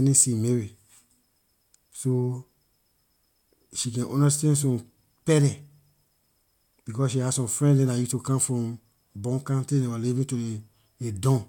st. Mary so she can understand some kpelle becor she had some friends dem dah used to come from bong county they wor living to ley dorm